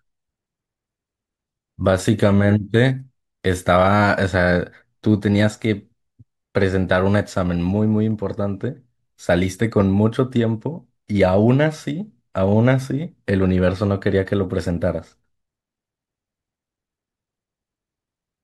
básicamente estaba, o sea, tú tenías que presentar un examen muy, muy importante, saliste con mucho tiempo y aún así, aún así, el universo no quería que lo presentaras.